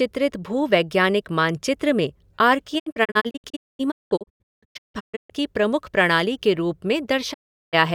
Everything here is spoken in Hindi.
चित्रित भूवैज्ञानिक मानचित्र में आर्कियन प्रणाली की सीमा को दक्षिण भारत की प्रमुख प्रणाली के रूप में दर्शाया गया